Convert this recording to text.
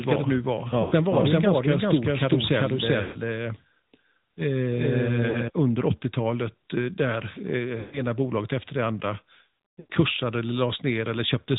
vilka det nu var. Ja. Och sen var det en ganska stor karusell eh, under 80-talet där ena bolaget efter det andra kursade eller lades ner eller köptes